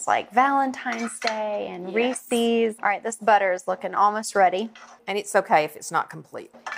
like Valentine's Day and yes. Reese's. All right, this butter is looking almost ready. And it's okay if it's not complete.